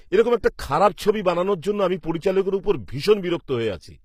এরকম একটা খারাপ ছবি বানানোর জন্য আমি পরিচালকের ওপর ভীষণ বিরক্ত হয়ে আছি।